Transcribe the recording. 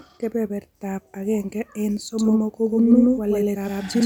kebertab agenge eng' somok ko bunu waletab ginit.